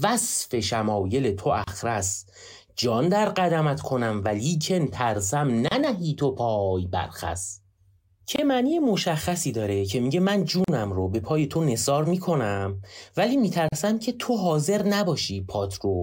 وصف شمایل تو اخرس جان در قدمت کنم کن ترسم ننهی تو پای برخست که معنی مشخصی داره که میگه من جونم رو به پای تو نصار میکنم ولی میترسم که تو حاضر نباشی پات رو